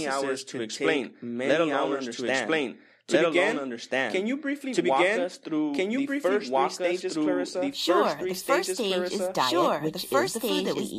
processes could take many hours to explain, let alone understand. To begin, can you briefly walk us through the first three stages, Clarissa? Sure. The first stage is